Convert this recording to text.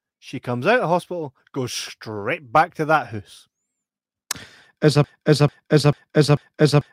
She comes out of hospital, goes straight back to that house. It's a